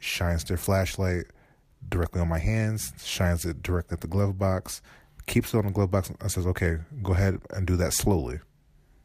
shines their flashlight directly on my hands, shines it directly at the glove box, keeps it on the glove box, and says, okay, go ahead and do that slowly.